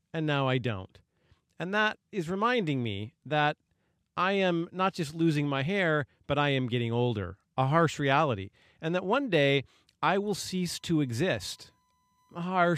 and now I don't. And that is reminding me that I am not just losing my hair, but I am getting older a harsh reality, and that one day I will cease to exist. A harsh